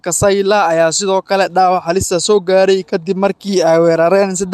Kausalya ayaa sidoo kale dhaawac halis ah soo gaaray ka dib markii ay weerareen saddex